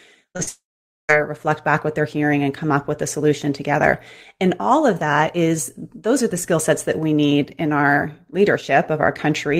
listen other, reflect back what they're hearing, and come up with a solution together. And all of that is, those are the skill sets that we need in our leadership of our country,